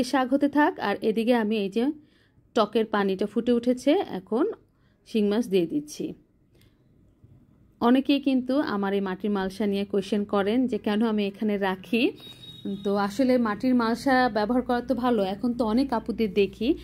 শাক হতে থাক আর এদিকে আমি এই যে টকের পানিটা ফুটে উঠেছে এখন শিং মাছ দিয়ে দিচ্ছি অনেকেই কিন্তু আমার এই মাটির মালসা নিয়ে কোয়েশ্চেন করেন যে কেন আমি এখানে রাখি তো আসলে মাটির মালসা ব্যবহার করা তো ভালো এখন তো অনেক আপুদের দেখি